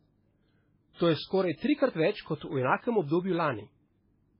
To je skoraj trikrat več kot v enakem obdobju lani.